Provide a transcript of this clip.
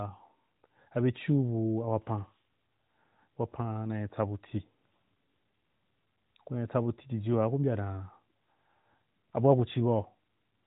a-abechubu awapan, wapan naitsa buti, kuna tsa buti jijiwaa ku mbya dan’a abua kuchi jiji waa ku mbya